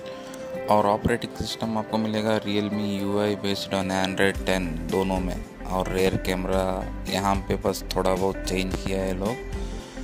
और operating system आपको मिलेगा Realme U I based on Android ten दोनों में और रेयर कैमरा यहाँ पे बस थोड़ा बहुत चेंज किया है लोग